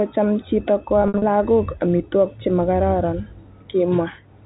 sikocham chito koam lagok amitwogik chemakororon",kimwa